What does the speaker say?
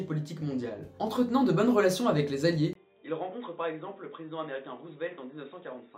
politique mondial. Entretenant de bonnes relations avec les Alliés, il rencontre par exemple le président américain Roosevelt en 1945.